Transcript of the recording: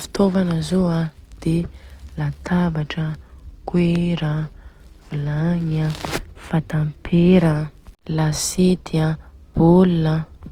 fotôvana zô an de latabatra an, khoera an, vilagny an, fantapera an, lasety an, bôl an,